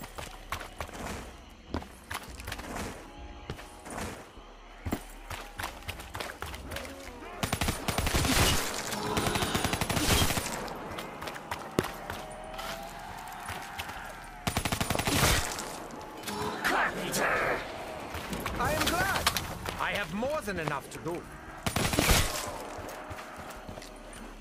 enough to do.